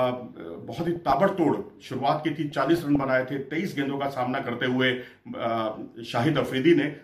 बहुत ही ताबड़तोड़ शुरुआत की थी 40 रन बनाए थे 23 गेंदों का सामना करते हुए आ, शाहिद अफरीदी ने